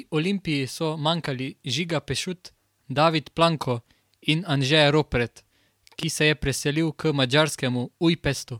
Olimpiji so manjkali Žiga Pešut, David Planko in Anže Ropret, ki se je preselil k madžarskemu Ujpestu.